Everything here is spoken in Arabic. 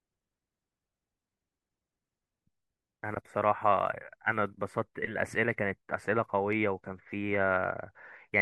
انا بصراحة انا اتبسطت الاسئلة كانت اسئلة قوية وكان فيها يعني